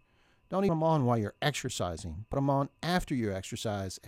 Don't even them on while you're exercising. Put them on after you exercise